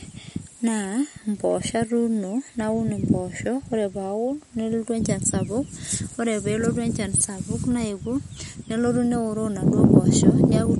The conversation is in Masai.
naa mpoosho atuuno naun impoosho, ore paun nelotu enchan sapuk, ore pelotu enchan sapuk naewuo, nelotu neoroo naduo poosho, neeku